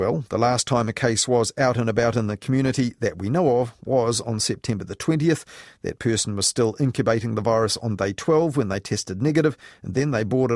Well, the last time a case was out and about in the community that we know of was on September the 20th. That person was still incubating the virus on day 12 when they tested negative, and then they boarded